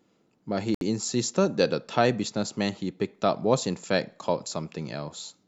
but he insisted that the Thai businessman he picked up was in fact called something else